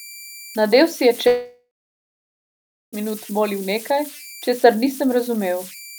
Nadel si je minut molil nekaj, česar nisem razumel.